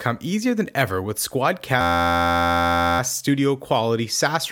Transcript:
become easier than ever with Squadcast Studio quality SaaS